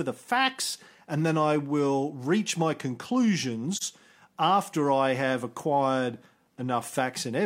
the facts, and then I will reach my conclusions after I have acquired enough facts and